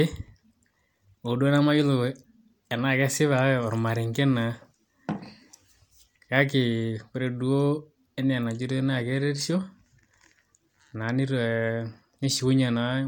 ho duo namayiolo enaa kesipa kake ormarenke naa. Kake ore duo enaa enajitoi naa keretisho, naa nite nishiunye naa